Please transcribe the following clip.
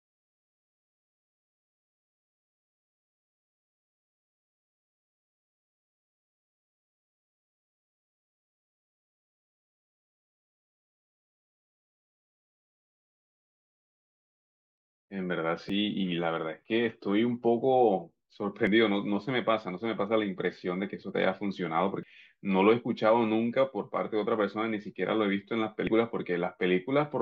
En verdad sí, y la verdad es que estoy un poco sorprendido, no, no se me pasa, no se me pasa la impresión de que eso te haya funcionado, porque no lo he escuchado nunca por parte de otra persona, ni siquiera lo he visto en las películas, porque las películas, por